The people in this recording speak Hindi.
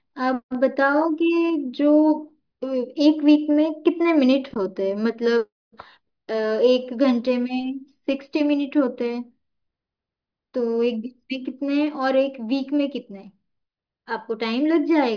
आप बताओ कि जो अ, एक वीक में कितने मिनट होते हैं मतलब अ, एक घंटे में सिक्सटी मिनट होते हैं तो एक दिन में कितने और एक वीक में कितने आपको टाइम लग जाएगा